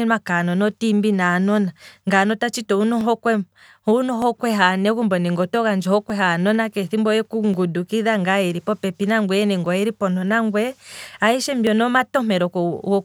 kaanona tiimbi naanona, ngano ta tshiti owuna ohokwe haa negumbo nenge oto gandja ohokwe haa nona keshe ethimbo oyeku ngundukidha ngaa yeli po pepi nangweye nenge oyeli ponto nangweye, ageshe ngono omatompelo